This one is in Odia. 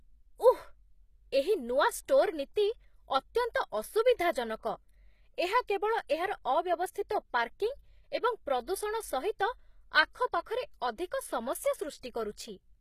ଉଃ! ଏହି ନୂଆ ଷ୍ଟୋର୍ ନୀତି ଅତ୍ୟନ୍ତ ଅସୁବିଧାଜନକ। ଏହା କେବଳ ଏହାର ଅବ୍ୟବସ୍ଥିତ ପାର୍କିଂ ଏବଂ ପ୍ରଦୂଷଣ ସହିତ ଆଖପାଖରେ ଅଧିକ ସମସ୍ୟା ସୃଷ୍ଟି କରୁଛି